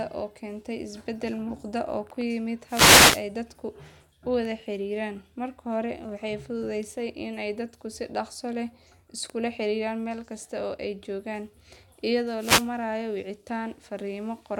iyado kente isbedel muqda oo kuyimid habka aay dadka uwada xariran, marka hore waxay fududeyse inay dadku sii daqsi leh iskula xiriran mel kista aay jogan iyado loo marayo wicitan farimo